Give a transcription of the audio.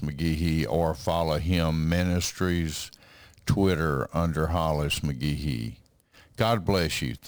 McGehee, or follow him ministries, Twitter under Hollis McGehee. God bless you.